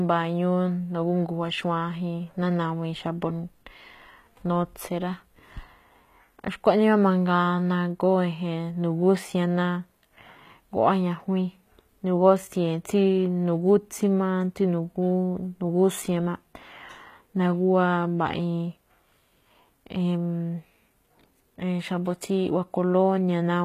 mbañúú, nagóó gu̱ngu̱jua̱ xuajen, ná nawiin xa̱bo̱, notse̱ rá. Xkuaꞌnii máꞌ mangaa nagóó e̱je̱n nagúsian ná guꞌwá ñajuíín, nagósie̱n, tsí nugútsín máꞌ, tsí nagóó gúsian máꞌ, naguwá mbaꞌiin, xa̱bo̱ tsí iꞌwá kolonia̱